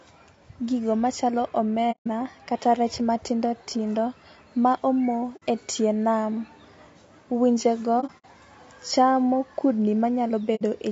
gigo machalo omena, kata rech matindotindo ma omo e tie nam. Winjego chamo kudni manyalo bedo e